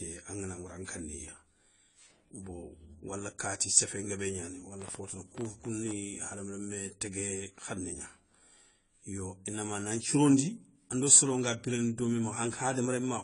ké angana wori an kanéya bon, wala kati séfé nguébé gnani wala fo tana kou kouni, hadama rémé tégué khanégna. Yo inama nan thirondi ando soro nga biréné domé mokho nbé hadama rémakhou,